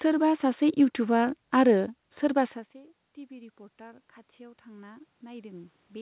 सोरबा सासे इउटुबार आरो सोरबा सासे टिबि रिपर्टार खाथियाव थांना नायदों बे